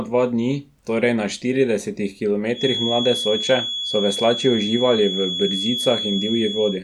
dva dni, torej na štiridesetih kilometrih mlade Soče, so veslači uživali v brzicah in divji vodi.